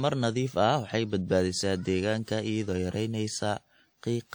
nadiif ah waxay badbaadisaa deegaanka iyadoo yaraynaysa qiiqa